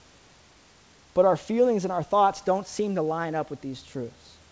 But our feelings and our thoughts don't seem to line up with these truths.